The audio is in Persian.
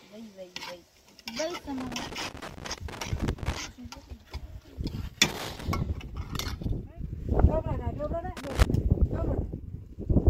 بی بی بی بی سمه